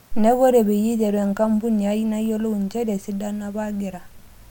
Niaku ore peyie aiteru enkampunu ai nayiolou njere esidano apa agira